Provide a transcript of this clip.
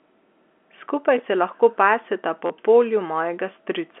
Skupaj se lahko paseta po polju mojega strica.